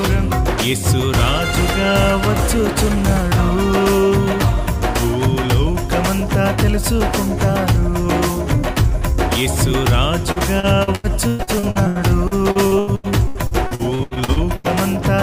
యేసు రాజుగా వచ్చుచున్నాడు భూలోకమంతా తెలుసుకుంటారు యేసు రాజుగా వచ్చుచున్నాడు భూలోకమంతా